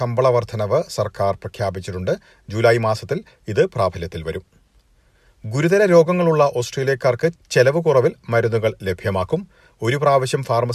ശമ്പള വർധനവ് സർക്കാർ പ്രഖ്യാപിച്ചിട്ടുണ്ട് ജൂലൈ മാസത്തിൽ ഇത് പ്രാബല്യത്തിൽ വരും ഗുരുതര രോഗങ്ങളുള്ള ഓസ്ട്രേലിയക്കാർക്ക് ചെലവ് കുറവിൽ മരുന്നുകൾ ലഭ്യമാക്കും ഒരു പ്രാവശ്യം ഫാർമസി